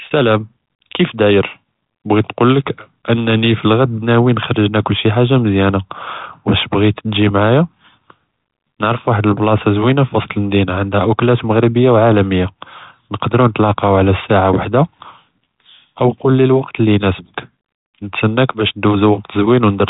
סלאם, כיף דאיר, בעית נגולכ אנני פאלגש נאווי נצא נאכל שׁי חאג׳ה מזיאנה, ואש בג׳ית תּג׳י מעאיה? נארף וחד אלבלאסה זוינה פוסט אלמדינה, אנחהה אקלות מג׳ריביה ועאלמיה, נקדארו נתלאקאו עלא אסעה ואחדה או תגולי אלוואקט אללי يناסבכ, נסתנאק באש נעדוזו וקט זוין ונדרדשו.